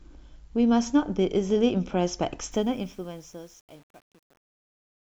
we must not be easily impressed by external influences and practices